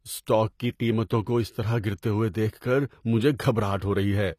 Stock کی قیمتوں کو اس طرح گرتے ہوئے دیکھ کر مجھے گھبراہٹ ہو رہی ہے۔